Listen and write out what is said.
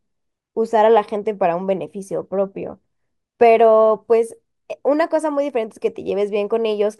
usar a la gente para un beneficio propio. Pero pues eh, una cosa muy diferente es que te lleves bien con ellos,